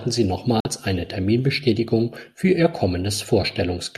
Sie nochmals eine Terminbestätigung für Ihr kommendes Vorstellungsgespräch.